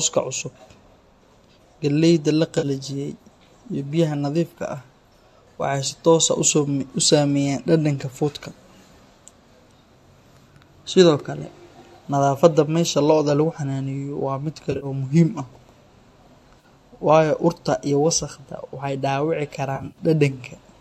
cawska cusub, galleyda la qalajiyey, iyo biyaha nadiifka ah waxay si toos ah u saameeyaan dhadhanka fuudka. Sidoo kale, nadaafadda meesha lo’da lagu xanaaneeyo waa mid kale oo muhiim ah, waayo urta iyo wasakhda waxay dhaawici karaan dhadhanka.